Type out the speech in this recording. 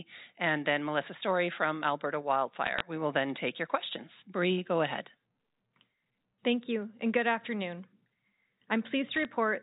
and then Melissa Story from Alberta Wildfire. We will then take your questions. Bree, go ahead. Thank you, and good afternoon. I'm pleased to report